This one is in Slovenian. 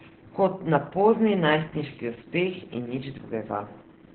Kot na pozni najstniški uspeh in nič drugega.